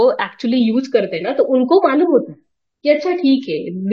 actually use करते हैं ना तो उनको मालूम होता है कि अच्छा ठीक है दिस